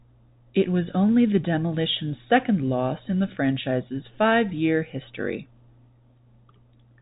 It was only the Demolition's second loss in the franchise's five-year history.